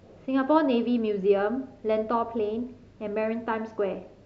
Singapore Navy Museum Lentor Plain and Maritime Square